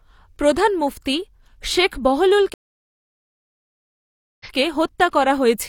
প্রধান মুফতি শেখ বহলুলকে শেখকে হত্যা করা হয়েছিল।